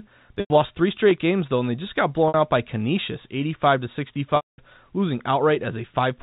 They've lost three straight games though, and they just got blown out by Canisius, 85 to 65, losing outright as a five-point